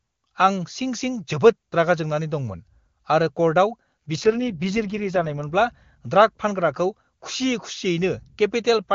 आं सिं-सिं जोबोद रागा जोंनानै दंमोन आरो कर्टआव बिसोरनि बिजिरगिरि जानायमोनब्ला ड्राग फानग्राखौ खुसि-खुसियैनो केपिटेल